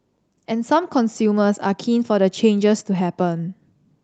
and some consumers are keen for the changes to happen